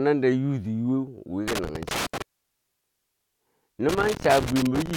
nandireu yuti yuweu, wiki naghen cher no mwan cha bwiyem bo chi